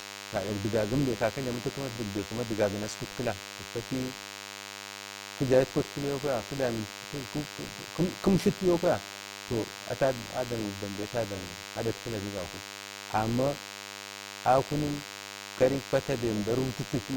idgagin kaka jlamatu dik idgagin askutkila atiyi kida iskutkila kimtlatu yo kwaya atu adak əbdam be atadakadatkila digaku amma akunik kaorik pata be əmda rutatu kima